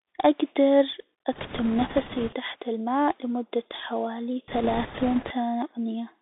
أجدر أكتم نفسي تحت الماء لمدة حوالي ثلاثون ثانية،